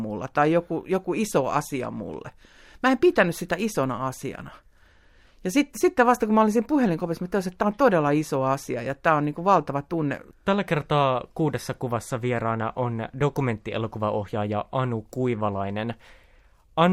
mulla tai joku, joku iso asia mulle. Mä en pitänyt sitä isona asiana. Ja sit, sitten vasta kun mä olin siinä puhelinkopissa, mä tajusin, että tämä on todella iso asia ja tämä on niin kuin valtava tunne. Tällä kertaa kuudessa kuvassa vieraana on dokumenttielokuvaohjaaja Anu Kuivalainen.